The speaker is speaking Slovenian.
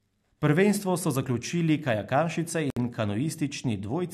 Prvenstvo so zaključili kajakašice in kanuistični dvojci